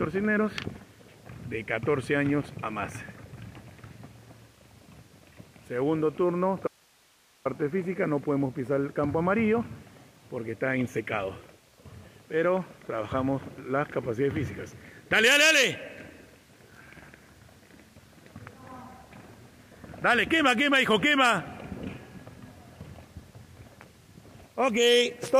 Cineros, de 14 años a más. Segundo turno, estamos parte física, no podemos pisar el campo amarillo porque está insecado, Pero trabajamos las capacidades físicas. ¡Dale, dale, dale! Dale, quema, quema, hijo, quema. Ok,